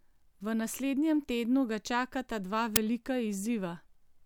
V naslednjem tednu ga čakata dva velika izziva.